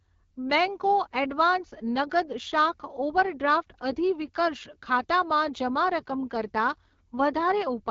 બેંકો એડવાન્સ નગદ શાખ ઓવર ડ્રાફટ અધિવિકર્ષ ખાતામાં જમા રકમ કરતાં વધારે